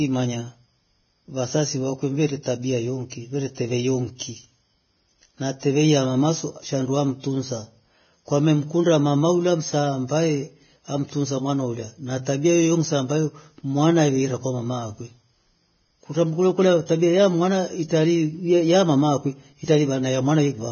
ukimanya vasazi vakumve ritabia yoonki vereteve yonki na telia mamaswa shanduwa mtunza, kwame mkunda mama ulabsa aambae amtunza mwana ola na tabia yeyo msambayo mwana lira kwa mama kwe kutomkula tabia ya mwana itale ya mamakwe itavila na ya mwana ivavo